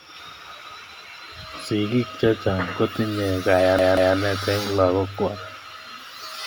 Sigik che chang' kotinye kayanet eng' lagok kwak